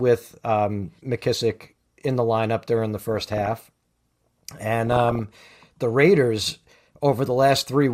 with um, McKissic in the lineup during the first half. And um, the Raiders, over the last three